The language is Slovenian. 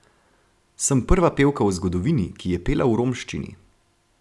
Sem prva pevka v zgodovini, ki je pela v romščini.